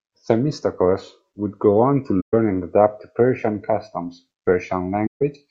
Themistocles would go on to learn and adopt Persian customs, Persian language,